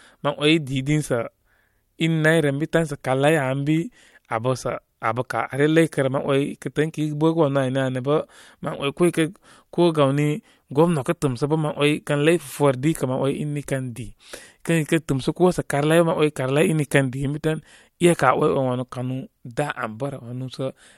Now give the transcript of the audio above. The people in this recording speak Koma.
mən 'way i di dini sə' in nayrə ə bi tan. Sə kalai aa ən bi. Abə sə' abə' kə are ləy kə rə. Mə 'way i kə' tə'ə' ən kəy bə gə wanu any ni ani bə', mə 'way ko i kə ko gawni gomna kə tɨmsə bə mə 'way kən ləy fufore di kə mə 'way in i kə di. kə' ikə tɨmsə ko sə' karlai mə 'way karlai in i kən di ənbi tan. E' kə' aa 'way 'wan wanu dā an bərə, wanu sə